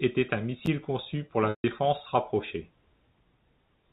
était un missile conçu pour la défense rapprochée.